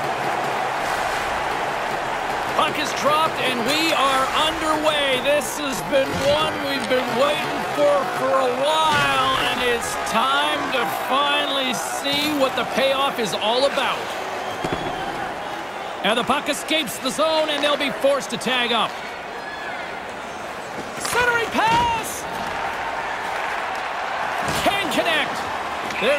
dropped, and we are underway. This has been one we've been waiting for for a while, and it's time to finally see what the payoff is all about. Now the puck escapes the zone, and they'll be forced to tag up. Centering pass! Can connect. There's